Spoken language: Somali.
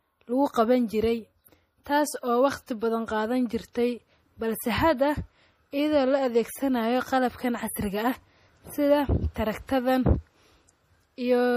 lagu qawan jire tas o waqti badhan qadan jirte balse hada iyodo la adegsanayo qalabkan casriga ah sitha taragrada iyo